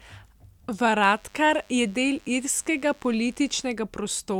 Varadkar je del irskega političnega prostora